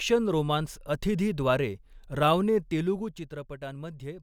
action romance अथिधीद्वारे रावने तेलुगू चित्रपटांमध्ये